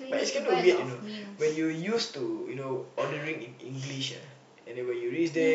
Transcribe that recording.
but it's kinda weird you know when you used to you know ordering in English ah and then when you reach there